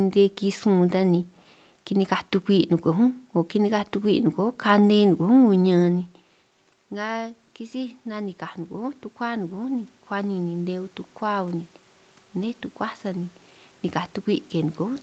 riki sun ta ni, kinikaj tukwi' 'nkoj únj 'ngo kinikaj tukwi' 'nkoj kane 'nkoj únj kuñan ni nga kisíj nanikaj 'nkoj únj tukuá 'nkoj únj ni, ba ninin nne únj tukua únj nné tukua